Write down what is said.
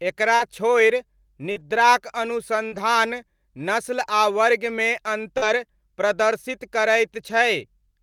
एकरा छोड़ि, निद्राक अनुसन्धान नस्ल आ वर्गमे अन्तर प्रदर्शित करैत छै।